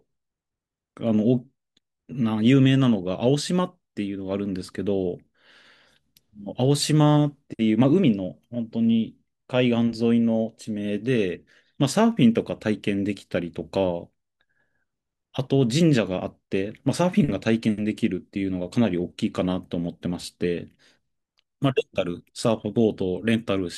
あの、おな、有名なのが、青島っていうのがあるんですけど、青島っていう、まあ、海の本当に海岸沿いの地名で、まあ、サーフィンとか体験できたりとか、あと神社があって、まあ、サーフィンが体験できるっていうのがかなり大きいかなと思ってまして、まあ、レンタル、サーフボードをレンタルし